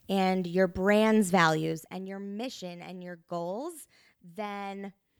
and your brand's values and your mission and your goals, then